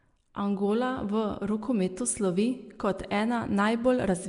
Angola v rokometu slovi kot ena najbolj